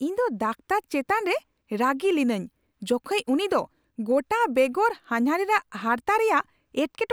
ᱤᱧ ᱫᱚ ᱫᱟᱠᱚᱛᱟᱨ ᱪᱮᱛᱟᱱ ᱨᱮ ᱨᱟᱹᱜᱤ ᱞᱤᱱᱟᱹᱧ, ᱡᱚᱠᱷᱮᱡ ᱩᱱᱤ ᱫᱚ ᱜᱚᱴᱟ ᱵᱮᱜᱚᱨ ᱦᱟᱱᱦᱟᱨᱤᱧ ᱟᱜ ᱦᱟᱨᱛᱟ ᱨᱮᱭᱟᱜ ᱮᱴᱠᱮᱴᱚᱬᱮ